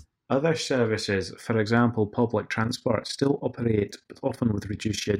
Other services, for example, public transport, still operate but often with reduced